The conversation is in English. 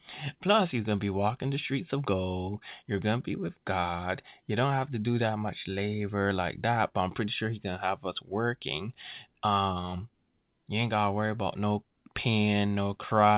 Plus, you're going to be walking the streets of gold. You're going to be with God. You don't have to do that much labor like that, but I'm pretty sure He's going to have us working. Um, you ain't got to worry about no pain, no